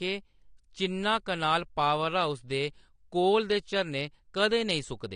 Chinnakanal power house दे कोल दे झरने कदें नेईं सुकदे।